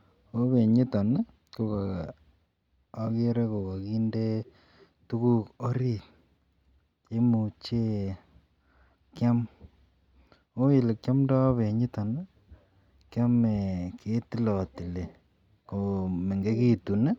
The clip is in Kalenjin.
ako benyiton kokakikaranganbak mwaita korur komie ako benyiton agere kokakinde tuguk orit cheimuche Kiam kiamdoi benyiton kiame ketilatili komengekitun